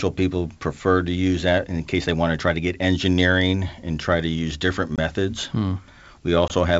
people prefer to use that in case they want to try to get engineering and try to use different methods. Hmm. We also have